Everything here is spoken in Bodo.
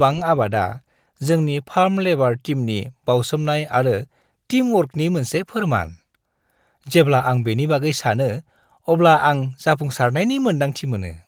गोबां आबादा जोंनि फार्म लेबार टीमनि बावसोमनाय आरो टीमवर्कनि मोनसे फोरमान। जेब्ला आं बेनि बागै सानो अब्ला आं जाफुंसारनायनि मोन्दांथि मोनो।